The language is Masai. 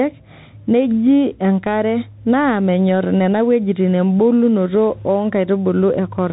neieji enkare, naa menyorr nena wuejitin embulunoto oonkaitubulu e